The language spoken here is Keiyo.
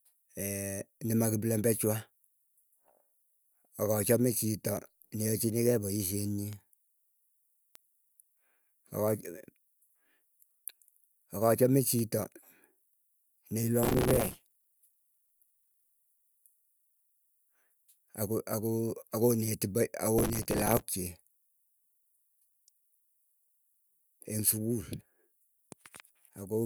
nemakiblembechwa, akachame chito neachinikei poisye nyii. Akachame chito neilang'u kei, ako ako ako akooneti lakook chiik eng sukul, akopati